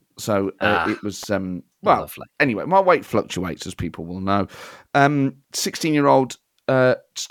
So uh, ah, it was um well lovely. anyway, my weight fluctuates as people will know. Um, sixteen year old uh,